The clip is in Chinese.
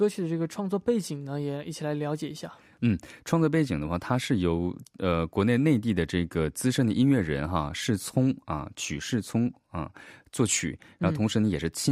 歌曲的这个创作背景呢，也一起来了解一下。嗯，创作背景的话，它是由呃国内内地的这个资深的音乐人哈，世聪啊，曲世聪啊作曲，然后同时呢也是亲